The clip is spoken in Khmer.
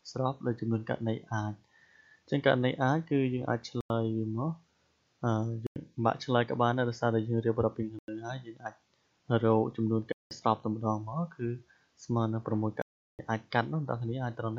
ស្របលើចំនួនករណីអាចចឹងករណីអាចគឺយើងអាចឆ្ើយវាមកអឺយងបាក់ឆ្លើយក៏បានដែរដោយសារតែយើងរៀបរាប់ពីខាលើហើយយើងអាចរកចំនួនកស្របតែម្ដងមក គឺស្មើនឹង6កអាចកាត់នោះបងប្អូនអាចត្រង់ន